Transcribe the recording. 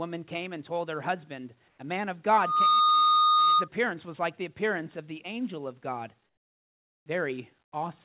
woman came and told her husband, A man of God came to me, and his appearance was like the appearance of the angel of God, very awesome.